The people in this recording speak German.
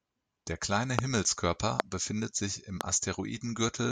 Der kleine Himmelskörper befindet sich im Asteroidengürtel